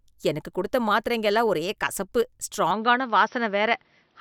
எனக்கு கொடுத்த மாத்திரைங்க எல்லாம் ஒரே கசப்பு, ஸ்ட்ராங்கான வாசனை வேற,